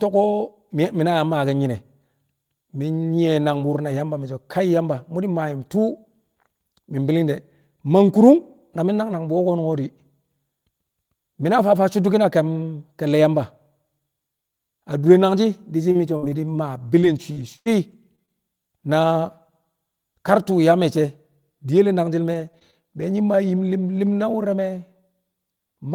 tu̱ko̱ mi̱ mi̱ na yang maaki̱n nyine mi̱ nye̱ nangbu̱u̱r na Yamba mi̱ so̱ kai Yamba mu̱ di̱ ma yu̱m tu̱u̱ mi̱ bi̱li̱ng de̱ man ku̱ru̱ng na min nang nang bwuyen ko̱nu̱n di̱ mi̱na fa fa chuddukin a kam ke̱lle̱ Yamba a dure nangji̱ di̱ shi̱ mi̱ so̱ mi̱ di̱ maa bi̱li̱ng swi̱swi̱ na kar tu̱u̱ nyaa me̱cce̱ diye le̱ nangji̱l me̱ nyi̱ maa yim li̱m li̱m e̱ na wu̱r re̱ me̱